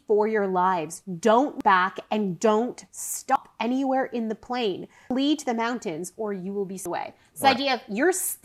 for your lives. Don't back and don't stop anywhere in the plain. Flee to the mountains or you will be away. This right. idea of you're still